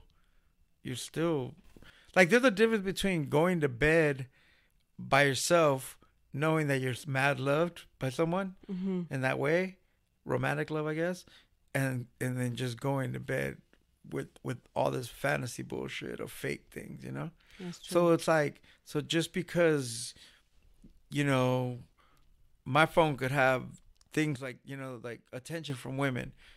you're still like there's a difference between going to bed by yourself knowing that you're mad loved by someone mm-hmm. in that way romantic love i guess and and then just going to bed with with all this fantasy bullshit or fake things, you know. So it's like so just because you know my phone could have things like you know like attention from women,